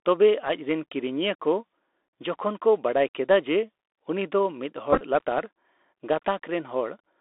ᱛᱚᱵᱮ ᱟᱪᱨᱮᱱ ᱠᱤᱨᱤᱧᱤᱭᱟᱹ ᱠᱚ ᱡᱚᱠᱷᱚᱱ ᱠᱚ ᱵᱟᱰᱟᱭ ᱠᱮᱫᱟ ᱡᱮ ᱩᱱᱤ ᱫᱚ ᱢᱤᱫᱦᱚᱲ ᱞᱟᱛᱟᱨ ᱜᱟᱛᱟᱠ ᱨᱮᱱ ᱦᱚᱲ